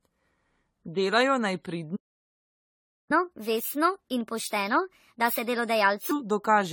Delajo naj pridno, vestno in pošteno, da se delodajalcu dokažejo.